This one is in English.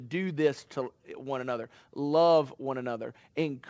do this to one another, love one another,